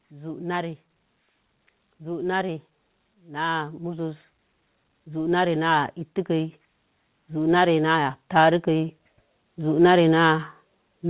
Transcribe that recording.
zu narē, zu nare na muzōi zu nare na ittəzi, zu narē na ta'akə, zu nare na na'arei